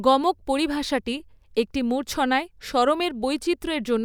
গমক পরিভাষাটি একটি মূর্ছনায় স্বরমের বৈচিত্র্যের জন্য